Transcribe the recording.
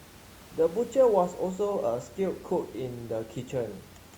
the butcher was also a skilled cook in the kitchen